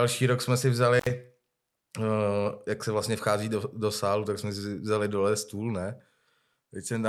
další rok jsme si vzali, eh, jak se vlastně vchází do, do sálu, tak jsme si vzali dole stůl, ne? Teď jsem